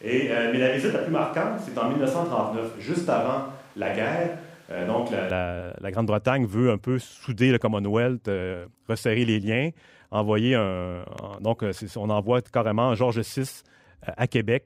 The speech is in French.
Et, euh, mais la visite la plus marquante, c'est en 1939, juste avant la guerre. Euh, donc, la, Grande-Bretagne veut un peu souder le Commonwealth, euh, resserrer les liens, envoyer un. donc, euh, on envoie carrément George VI à Québec.